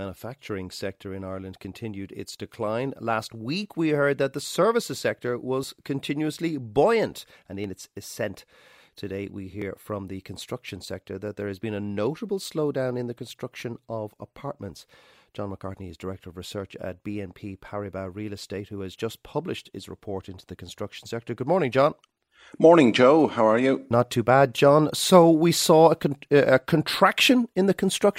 manufacturing sector in Ireland continued its decline. Last week we heard that the services sector was continuously buoyant and in its ascent. Today, we hear from the construction sector that there has been a notable slowdown in the construction of apartments. John McCartney is Director of Research at BNP Paribas Real Estate, who has just published his report into the construction sector. Good morning, John. Morning, Joe. How are you? Not too bad, John. So, we saw a, con- uh, a contraction in the construction